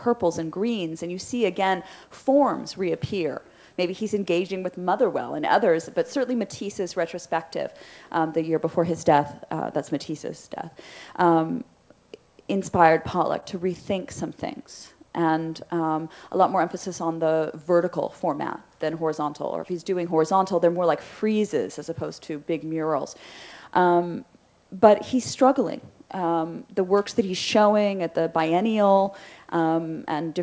purples and greens, and you see again forms reappear. Maybe he's engaging with Motherwell and others, but certainly Matisse's retrospective, um, the year before his death, uh, that's Matisse's death, um, inspired Pollock to rethink some things and um, a lot more emphasis on the vertical format than horizontal. Or if he's doing horizontal, they're more like friezes as opposed to big murals. Um, but he's struggling. Um, the works that he's showing at the biennial um, and